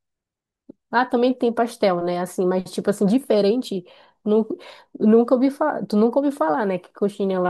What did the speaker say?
Lá também tem pastel, né? Assim, mas tipo assim, diferente. Nu, nunca ouvi falar, tu nunca ouviu falar, né? Que coxinha lá